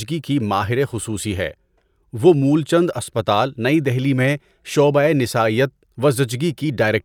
زچگی کی ماہر خصوصی ہے۔ وہ مولچند اسپتال، نئی دہلی میں شعبۂ نسائیات و زچگی کی ڈائریکٹر